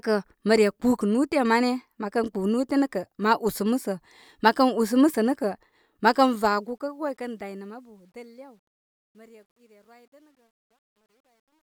kə', mə re kpūkə nūte' ma ne, mə kə kpū nūte nə katurun ma usə musə makənn usə musə nə' kə', mə kən va gūkə ko i kə day nə' ma bu dəl iyə aw mə re, i re rwidənəgə, mə rey rwidənəgə